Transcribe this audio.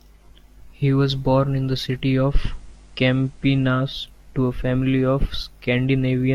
He was born in the city of Campinas to a family of Scandinavian